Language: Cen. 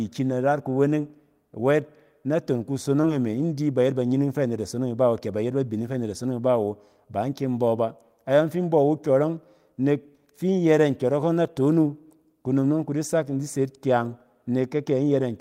ki in da rayit kuweneng. Wɛt naton kusonong e me in di ba yet banyining fɛ anet da sonong ni iba awo, kɛ bayet a bining fɛ anet da sonong ni ba wo ba in kyem in bↄ ba. Ayↄng fi in bↄ iwu kyↄrↄng, nek fin yɛrɛ nkyↄr ↄng kudi sak in di set kyang. Nek akɛ? In yɛrɛ